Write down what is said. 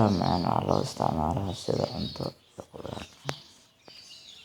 macaan waxaa loo isticmaalaa sida cunto iyo khudrad.